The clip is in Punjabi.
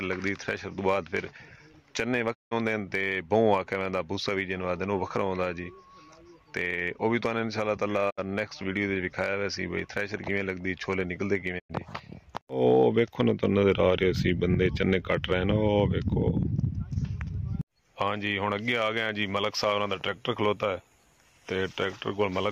ਲੱਗਦੀ ਥ੍ਰੈਸ਼ਰ ਤੋਂ ਬਾਅਦ ਫਿਰ ਚੰਨੇ ਵੱਖਰੇ ਹੁੰਦੇ ਨੇ ਤੇ ਬਹੂ ਆ ਕਿਵੇਂ ਦਾ ਬੂਸਾ ਵੀ ਜਿਹਨੂੰ ਆਦਨ ਉਹ ਵੱਖਰਾ ਹੁੰਦਾ ਜੀ ਤੇ ਉਹ ਵੀ ਤੁਹਾਨੂੰ ਇਨਸ਼ਾਅੱਲਾ ਤਾਲਾ ਨੈਕਸਟ ਵੀਡੀਓ ਦੇ ਵਿਖਾਇਆ ਹੋਇਆ ਸੀ ਬਈ ਥ੍ਰੈਸ਼ਰ ਕਿਵੇਂ ਲੱਗਦੀ ਛੋਲੇ ਨਿਕਲਦੇ ਕਿਵੇਂ ਹੁੰਦੇ ਉਹ ਵੇਖੋ ਨਾ ਤੁਹਾਨੂੰ ਨਜ਼ਰ ਆ ਰਿਹਾ ਸੀ ਬੰਦੇ ਚੰਨੇ ਕੱਟ ਰਹੇ ਨੇ ਉਹ ਵੇਖੋ ਹਾਂਜੀ ਹੁਣ ਅੱਗੇ ਆ ਗਏ ਆ ਜੀ ਮਲਕ ਸਾਹਿਬ ਉਹਨਾਂ ਦਾ ਟਰੈਕਟਰ ਖਲੋਤਾ ਹੈ ਤੇ ਟਰੈਕਟਰ ਕੋਲ ਮਲਕ